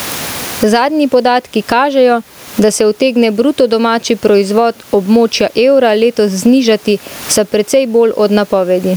Zadnji podatki kažejo, da se utegne bruto domači proizvod območja evra letos znižati za precej bolj od napovedi.